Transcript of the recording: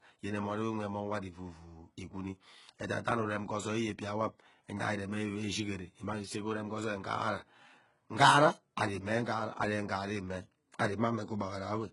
yene emonewe mme emon nwe ari ivu, ivu-vu igwuni edaidene uvem ghee ozoi ye pia ewam ari rege reme eshigere imeng see urem ghe ozoi nghara. Nghara ari mme nghara ari nghara mme ari mmeme ghee ugbaghara ewe